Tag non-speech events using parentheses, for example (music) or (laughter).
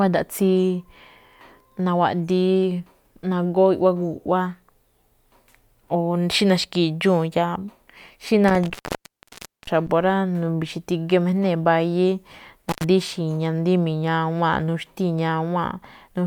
Guáda̱ꞌ tsí (noise) nawaꞌdi̱í nagóó iꞌwá guꞌwá o xí na̱xki̱dxuu̱n iyáa̱. Xí xa̱bo̱ rá, nu̱mbi̱xe̱ ti̱ge̱e̱ mijnée̱ mbayíí, na̱dxíxi̱i̱n na̱dímii̱n ñawáanꞌ, nuxtíi̱ ñawáanꞌ,